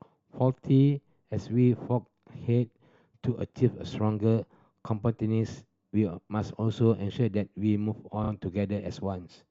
fourth as we forge ahead to achieve a stronger competitiveness we must also ensure that we move on together as ones